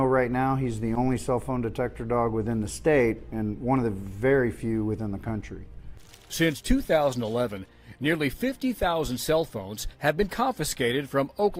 right now, he's the only cell phone detector dog within the state and one of the very few within the country. Since 2011, nearly 50,000 cell phones have been confiscated from